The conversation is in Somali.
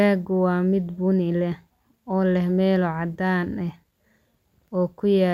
digagu waa mid buni leh oo leh melo cadan eh oo kuyalo